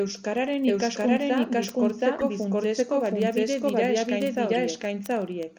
Euskararen ikaskuntza bizkortzeko funtsezko baliabide dira eskaintza horiek.